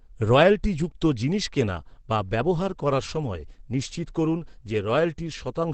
royalty যুক্ত জিনিস কেনা বা ব্যবহার করার সময়, নিশ্চিত করুন যে রয়্যালটির শতাংশ